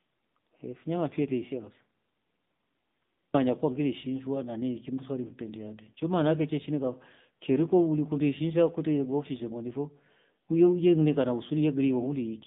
Ye fnawa fyote shiezi vasa anakwa vili shezwa nani kimswari kutendea ate chuma laveshe che shininga kiriko uoli kundi shuza kute wo shizi mwanifo uyuuye ili karamsure vilio ulieki